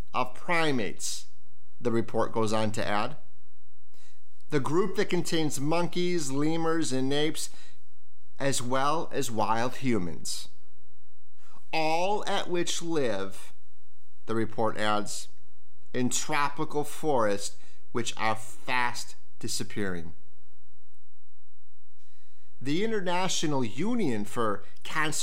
of primates, the report goes on to add. The group that contains monkeys, lemurs, and apes, as well as wild humans. All at which live, the report adds, in tropical forests which are fast disappearing. The International Union for